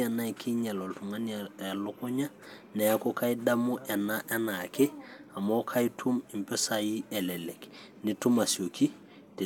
naa ekinyial oltung'ani elukunya niaku kaidamu ena enaake amu kaitum impisai elelek nitum asioki